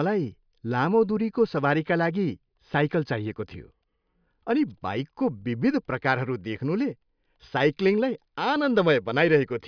मलाई लामो दुरीको सवारीका लागि साइकल चाहिएको थियो अनि बाइकको विविध प्रकारहरू देख्नुले साइक्लिङलाई आनन्दमय बनाइरहेको